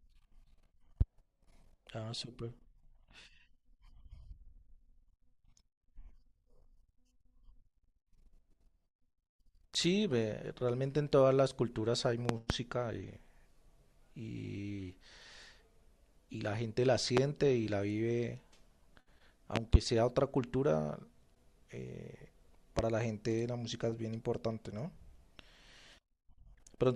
ah, súper. Sí, ve, realmente en todas las culturas hay música y, y- y la gente la siente y la vive, aunque sea otra cultura, eh, para la gente la música es bien importante, ¿no? Pero